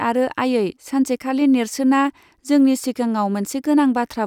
आरो आयै सानसेखालि नेर्सोना जोंनि सिगाङाव मोनसे गोनां बाथ्रा